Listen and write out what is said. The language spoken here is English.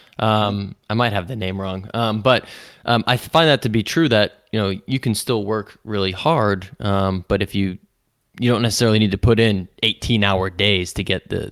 Um, I might have the name wrong, um, but um, I find that to be true. That you know you can still work really hard, um, but if you you don't necessarily need to put in 18 hour days to get the